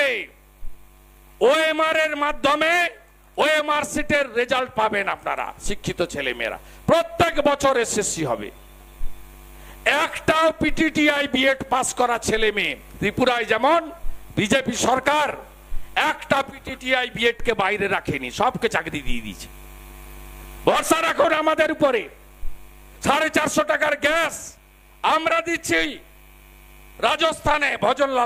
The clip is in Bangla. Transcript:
ওএমআর এর মাধ্যমে ওএমআর সিটের রেজাল্ট পাবেন আপনারা শিক্ষিত ছেলেমেয়েরা প্রত্যেক বছর এসএসসি হবে একটাও পিটিটিআই বিএড পাস করা ছেলে মেয়ে ত্রিপুরায় যেমন বিজেপি সরকার একটা পিটিটিআই কে বাইরে রাখেনি সবকে চাকরি দিয়ে দিয়েছে ভরসা রাখুন আমাদের উপরে সাড়ে চারশো টাকার গ্যাস আমরা দিচ্ছি রাজস্থানে ভজনলাল